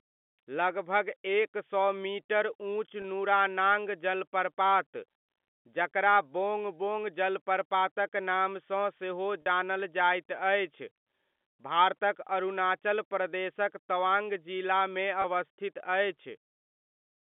लगभग एक सौ मीटर ऊँच नुरानाङ्ग जलप्रपात, जकरा बोङ्ग बोङ्ग जलप्रपातक नामसँ सेहो जानल जाइत अछि, भारतक अरुणाचल प्रदेशक तवांग जिलामे अवस्थित अछि।